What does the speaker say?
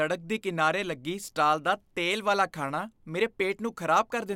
ਸੜਕ ਦੇ ਕਿਨਾਰੇ ਲੱਗੀ ਸਟਾਲ ਦਾ ਤੇਲ ਵਾਲੇ ਖਾਣਾ ਮੇਰੇ ਪੇਟ ਨੂੰ ਖ਼ਰਾਬ ਕਰ